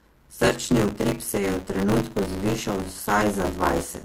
Srčni utrip se ji je v trenutku zvišal vsaj za dvajset.